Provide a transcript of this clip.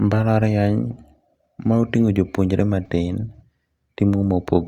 Mbalariany ma oting`o jopuonjre matin timo mopogore.